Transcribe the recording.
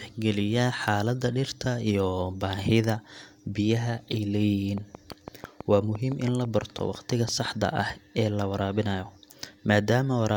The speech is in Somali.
tixgeliyaa xaaladda dhirta iyo baahida biyaha ay leeyihiin. Waa muhiim in la barto waqtiga saxda ah ee la waraabinayo, maadaama